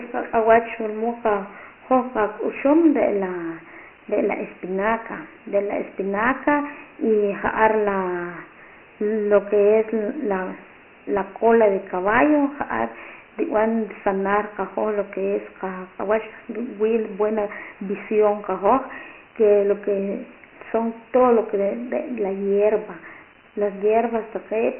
es qaq'awach wula mood hoj qak'uxuum re' la re' la espinaca re' la espinaca y ja'ar la lo que es la cola de caballo ja'ar rib'an sanar qahoj lo que es qaq'awach riwii' buena visión qahoj que son todo lo que re' re' la hierba las hierbas taqee'